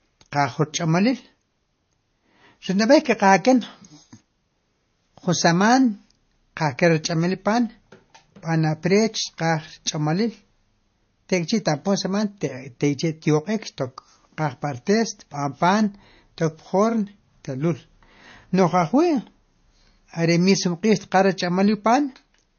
kqaj ju rch'amalil ri nab'ey ke'qajaken ju seman kqaj ken re rch'amalil pan kb'an aprech kqaj rch'amalil tek'chi tampon semal tek'chi xyoq'ik xqaj pa'tes xb'an pan tok'pjorn telul noj ajwi are mis ri q'ij xqajre rch'amilil wu pan